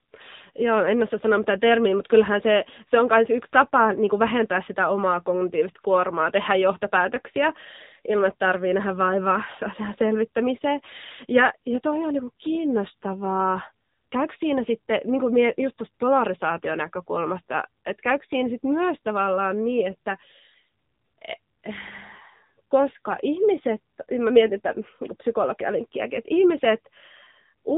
joo, en osaa sanoa mitään termiä, mutta kyllähän se, se on myös yksi tapa niin kuin vähentää sitä omaa kognitiivista kuormaa, tehdä johtopäätöksiä ilman, että tarvii nähdä vaivaa asian selvittämiseen. Ja, ja toi on niin kuin kiinnostavaa. Käykö siinä sitten, niin kuin mie, just tuosta polarisaation näkökulmasta, että käykö siinä sitten myös tavallaan niin, että e, koska ihmiset, niin mä mietin tämän niin psykologia että ihmiset